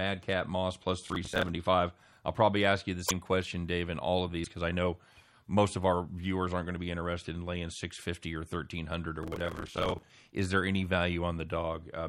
Madcap Moss plus 375. I'll probably ask you the same question, Dave, in all of these because I know most of our viewers aren't going to be interested in laying 650 or 1300 or whatever. So, is there any value on the dog, uh,